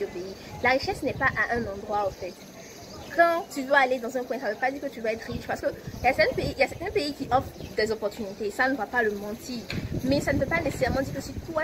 au pays. La richesse n'est pas à un endroit, en fait. Quand tu dois aller dans un coin, ça ne veut pas dire que tu vas être riche. Parce qu'il y, pays, y a certains pays qui offrent des opportunités, ça ne va pas le mentir. Mais ça ne veut pas nécessairement dire que si toi